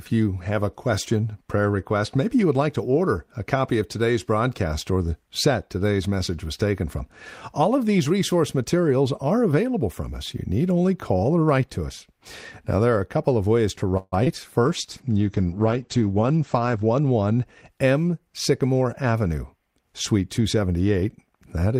if you have a question, prayer request. Maybe you would like to order a copy of today's broadcast or the set today's message was taken from. All of these resource materials are available from us. You need only call or write to us. Now, there are a couple of ways to write. First, you can write to 1511 M Sycamore Avenue, Suite 278. That